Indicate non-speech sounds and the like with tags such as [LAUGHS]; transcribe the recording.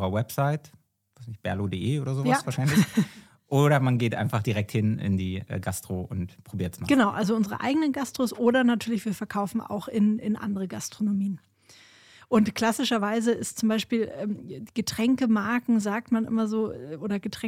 eurer Website, was nicht, berlo.de oder sowas ja. wahrscheinlich. [LAUGHS] Oder man geht einfach direkt hin in die äh, Gastro und probiert es mal. Genau, also unsere eigenen Gastros oder natürlich wir verkaufen auch in, in andere Gastronomien. Und klassischerweise ist zum Beispiel ähm, Getränkemarken, sagt man immer so, äh, oder